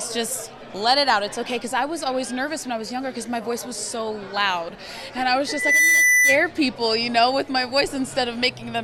just let it out. It's okay. Because I was always nervous when I was younger because my voice was so loud. And I was just like, I'm going to scare people, you know, with my voice instead of making them